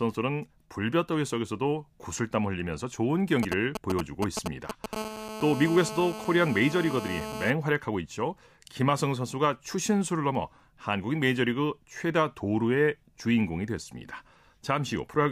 선수는 불볕더위 속에서도 구슬땀 흘리면서 좋은 경기를 보여주고 있습니다. 또 미국에서도 코리안 메이저리거들이 맹활약하고 있죠. 김하성 선수가 추신수를 넘어 한국인 메이저리그 최다 도루의 주인공이 됐습니다. 잠시 후 프로야구